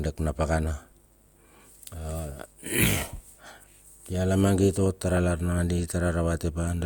na pakana. atia lamangit ot tar alar nangandi tar a ravate pa